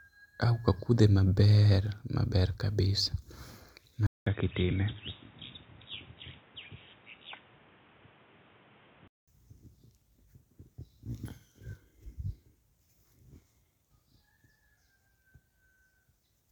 auka kudhe maber maber kabisa. Mano ekaka itime.